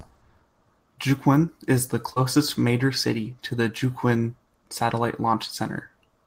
Jiuquan is the closest major city to the Jiuquan Satellite Launch Center.